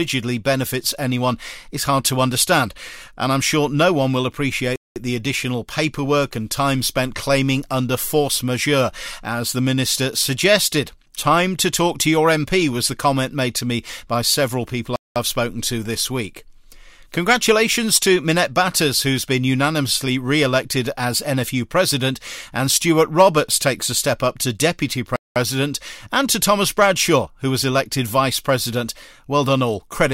rigidly benefits anyone is hard to understand. And I'm sure no one will appreciate the additional paperwork and time spent claiming under force majeure, as the minister suggested. Time to talk to your MP was the comment made to me by several people I've spoken to this week. Congratulations to Minette Batters, who's been unanimously re elected as NFU president, and Stuart Roberts takes a step up to deputy president, and to Thomas Bradshaw, who was elected vice president. Well done all. Credits